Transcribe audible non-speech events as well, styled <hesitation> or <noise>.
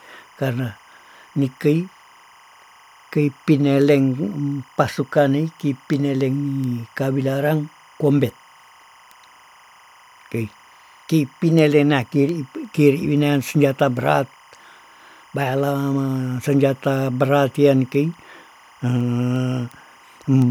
karna nikei- kei pineleng empasukan nei ki pineleng ni kawilarang kombet kei- kei pinelena kiri pei kiri winean senjata berat baeleme senjata beratian kei <hesitation>